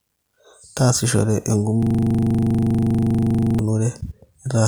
taasishore enkumoi eunore